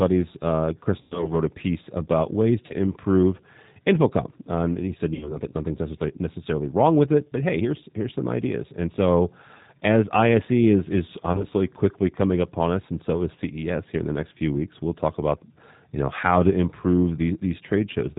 buddies, uh, Chris wrote a piece about ways to improve InfoComm, uh, and he said, nothing, nothing's necessarily, necessarily wrong with it, but hey, here's here's some ideas. And so, as ISE is is honestly quickly coming upon us, and so is CES here in the next few weeks, we'll talk about you know how to improve these these trade shows